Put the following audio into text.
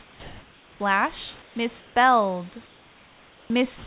slash, misspelled,